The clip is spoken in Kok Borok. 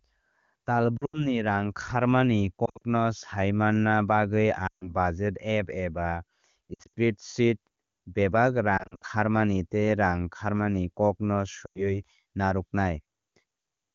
Talbrumni rang kharmani kokno saimanna bagwi budget app eba spreadsheet bebak rang kharmani tei rang kharmani kokno swiwi narwknai.